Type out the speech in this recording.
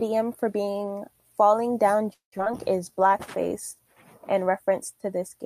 idiom for being falling-down-drunk is "black faced" in reference to this